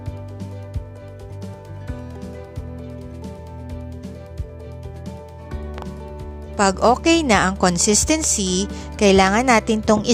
Pag okay na ang consistency, kailangan natin tong